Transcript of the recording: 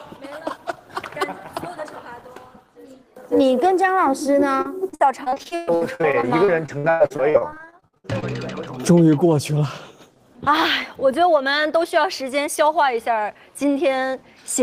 没了，所有的惩罚都你跟张老师呢？小常替我们了吗？对，一个人承担了所有。终于过去了，哎，我觉得我们都需要时间消化一下今天写